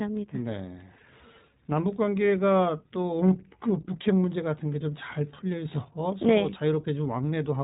합니다. 네. 남북 관계가 또그 음, 북핵 문제 같은 게 좀 잘 풀려서 어, 서로 네. 자유롭게 좀 왕래도 하고